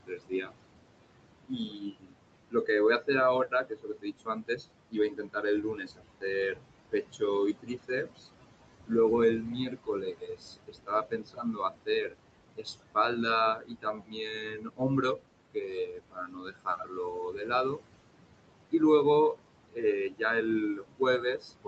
tres días. Y lo que voy a hacer ahora, que es lo que te he dicho antes, iba a intentar el lunes hacer pecho y tríceps. Luego el miércoles estaba pensando hacer espalda y también hombro, que para no dejarlo de lado. Y luego eh, ya el jueves, porque